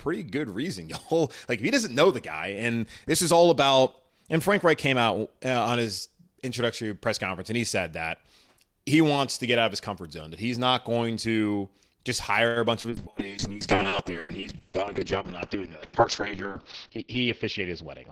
pretty good reason, y'all. Like, if he doesn't know the guy, and this is all about and Frank Reich came out uh, on his introductory press conference, and he said that he wants to get out of his comfort zone, that he's not going to just hire a bunch of his buddies and he's gone out there and he's done a good job of not doing that. Like Parks Frazier, he, he officiated his wedding.